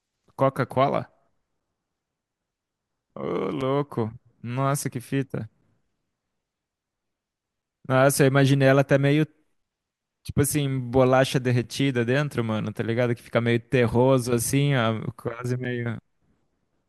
Coca-Cola? Ô, louco. Nossa, que fita. Nossa, eu imaginei ela até meio, tipo assim, bolacha derretida dentro, mano, tá ligado? Que fica meio terroso assim, ó, quase meio.